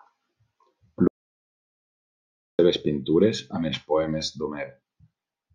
seves pintures amb els poemes d'Homer.